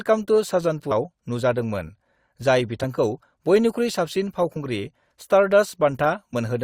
welcome to सज्जनपुरआव नुजादोंमोन, जाय बिथांखौ बयनिख्रुइ साबसिन फावखुंग्रि स्टारडस्ट बान्था